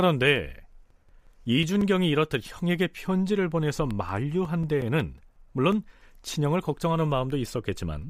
그런데 이준경이 이렇듯 형에게 편지를 보내서 만류한 데에는 물론 친형을 걱정하는 마음도 있었겠지만